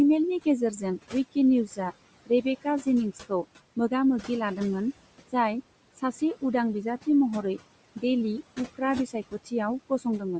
ईमेलनि गेजेरजों, विकिनिउजआ रेबेका जेनिंग्सखौ मोगामोगि लादोंमोन, जाय सासे उदां बिजाथि महरै डेली उफ्रा बिसायख'थियाव गसंदोंमोन।